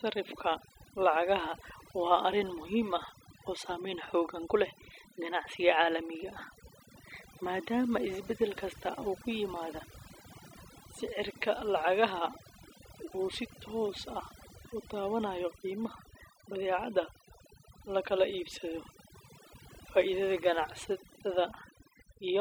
sarrifka lacagaha waa arrin muhiim ah oo saameyn xooggan ku leh ganacsiga caalamiga ah, maadaama isbedel kasta oo ku yimaada sicirka lacagaha uu si toos ah u taabanayo qiimaha badeecadaha la kala iibsado, faa’iidada ganacsatada, iyo